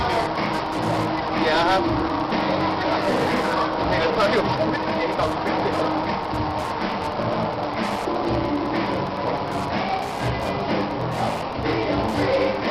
i think gonna go hard, man.